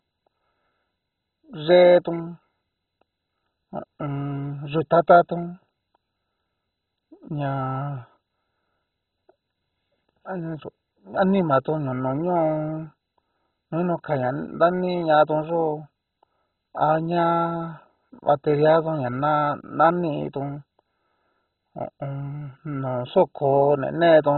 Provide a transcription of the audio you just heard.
yeeton ho o on. yutata tón ña anria kachó animatón no noño, no inoka na dani ñatón yó aña bateriaton na ña nanitón ho o on. no xaoko ni netónyo